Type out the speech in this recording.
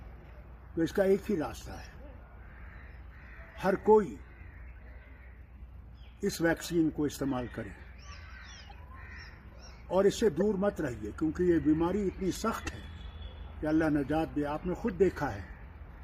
तो इसका एक ही रास्ता है हर कोई इस वैक्सीन को इस्तेमाल करें और इससे दूर मत रहिए क्योंकि ये बीमारी इतनी सख्त है कि अल्लाह नजात दे आपने खुद देखा है